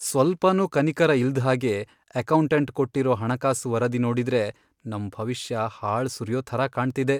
ಸ್ವಲ್ಪನೂ ಕನಿಕರ ಇಲ್ದ್ ಹಾಗೆ ಅಕೌಂಟಂಟ್ ಕೊಟ್ಟಿರೋ ಹಣಕಾಸು ವರದಿ ನೋಡಿದ್ರೆ ನಮ್ ಭವಿಷ್ಯ ಹಾಳ್ ಸುರಿಯೋ ಥರ ಕಾಣ್ತಿದೆ.